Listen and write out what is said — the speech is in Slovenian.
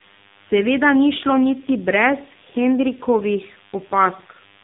Seveda ni šlo niti brez Henrikovih opazk.